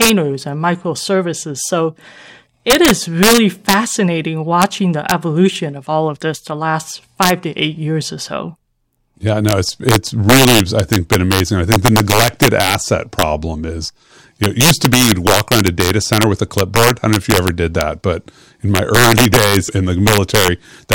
containers and microservices so it is really fascinating watching the evolution of all of this the last five to eight years or so yeah, no, it's it's really I think been amazing. I think the neglected asset problem is, you know, it used to be you'd walk around a data center with a clipboard. I don't know if you ever did that, but in my early days in the military, that